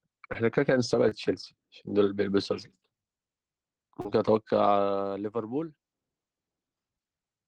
احنا كده كده هنستبعد تشيلسي عشان دول اللي بيلبسوا أزرق. ممكن اتوقع ليفربول